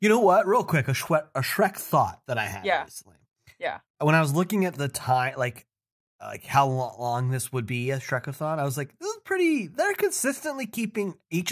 You know what? Real quick, a Shrek, a Shrek thought that I had yeah. recently. Yeah. When I was looking at the time, like like how long this would be a Shrekathon, I was like, this is pretty. They're consistently keeping each